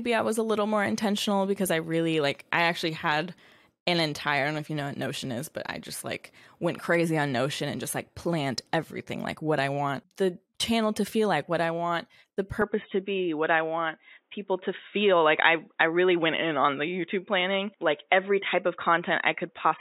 i was a little more intentional because i really like i actually had an entire, I don't know if you know what Notion is, but I just like went crazy on Notion and just like planned everything, like what I want the channel to feel like, what I want the purpose to be, what I want people to feel. Like I, I really went in on the YouTube planning, like every type of content I could